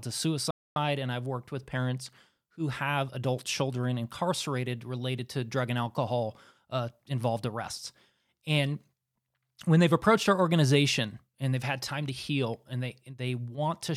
to suicide, and I've worked with parents who have adult children incarcerated related to drug and alcohol uh, involved arrests. And when they've approached our organization and they've had time to heal and they they want to